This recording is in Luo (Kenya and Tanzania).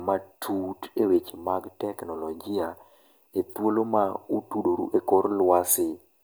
matut e weche mag teknolojia e thuolo ma utudoru e kolwasi